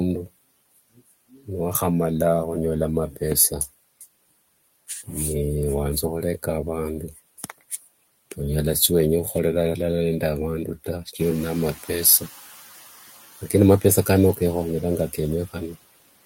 niwakhamala khunyola mapesa niwanza khureka avandu nonyola shiwenya khukhorera alala nda avandu taa shichira ori namapesa lakini mapesa kano nokekhonyera ngikenyekhana